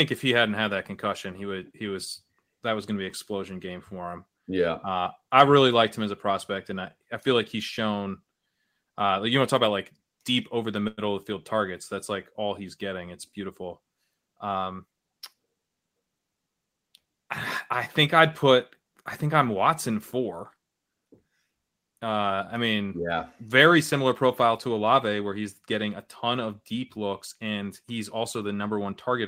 if he hadn't had that concussion, he would he was that was going to be explosion game for him. Yeah. Uh, I really liked him as a prospect, and I, I feel like he's shown. Uh, you want to talk about like deep over the middle of the field targets? That's like all he's getting. It's beautiful. Um, I think I'd put. I think I'm Watson four. Uh, I mean, yeah, very similar profile to Olave, where he's getting a ton of deep looks, and he's also the number one target